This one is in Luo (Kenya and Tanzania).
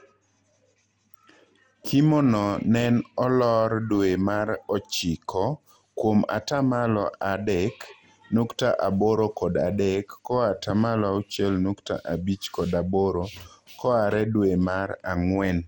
Kimo no nen olor dwee mar ochiko kuom ataa malo aedek nukta aboro kod adek koaa ataa malo auchiel nukta abich kod aboro koare dwee mar ang'wen.